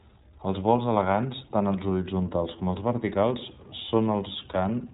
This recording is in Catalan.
Els vols elegants, tant els horitzontals com els verticals, són els que han